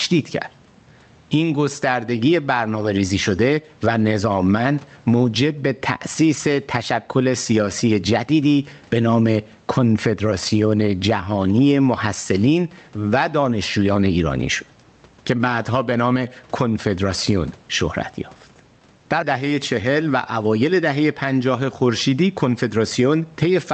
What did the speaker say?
تشدید کرد این گستردگی برنامه ریزی شده و نظاممند موجب به تأسیس تشکل سیاسی جدیدی به نام کنفدراسیون جهانی محصلین و دانشجویان ایرانی شد که بعدها به نام کنفدراسیون شهرت یافت در دهه چهل و اوایل دهه پنجاه خورشیدی کنفدراسیون طی